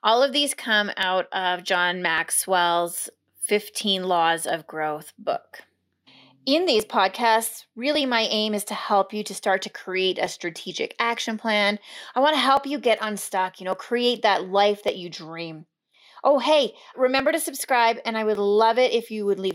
All of these come out of John Maxwell's 15 Laws of Growth book. In these podcasts, really my aim is to help you to start to create a strategic action plan. I want to help you get unstuck, you know, create that life that you dream. Oh, hey, remember to subscribe, and I would love it if you would leave